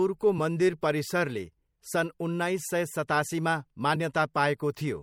मन्दिर परिसरले सन् उन्नाइस सय सतासीमा मान्यता पाएको थियो।